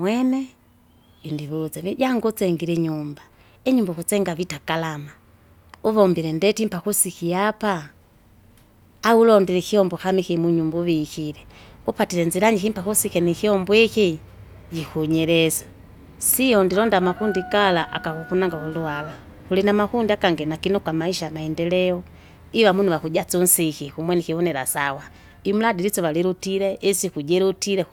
kumwene, indivuse vijangu usengire inyumba, inyumba ukutsenga vita garama, uvombile ndeti mpaka usikie apa, au ulondile ikyombo kaniki munyumba uvike, upatire nzira nyiki mpaka usike nikyombo iki, jikunyirisa, sio ndilonda amakundi gala akakukunanga kuluwala, kulinamakundi agangi nainokwa amaisha amaendeleo, ila munu vakujasa unsiki kumwene ikiunila sawa, imradi lisuva lilutire, isiku jirutire